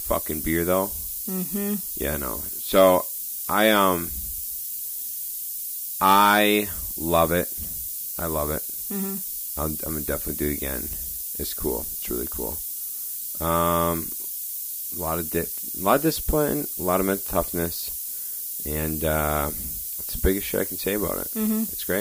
fucking beer though? Mm-hmm. Yeah, no. So I um I love it. I love it. Mm-hmm. I'm, I'm gonna definitely do it again. It's cool. It's really cool. Um, a lot of di- a lot of discipline, a lot of mental toughness, and uh, it's the biggest shit I can say about it. Mm-hmm. It's great.